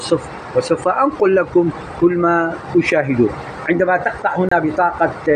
وسوف أنقل لكم كل ما أشاهده عندما تقطع هنا بطاقة